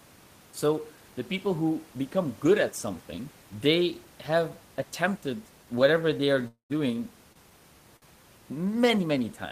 So, the people who become good at something they have attempted whatever they are doing many, many